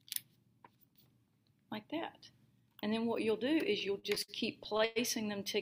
like that. And then what you'll do is you'll just keep placing them